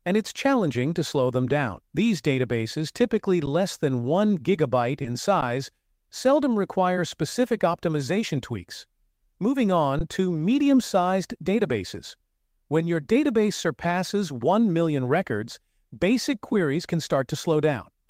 and it's challenging to slow them down. These databases, typically less than 1 gigabyte in size, seldom require specific optimization tweaks. Moving on to medium-sized databases. When your database surpasses 1 million records, basic queries can start to slow down.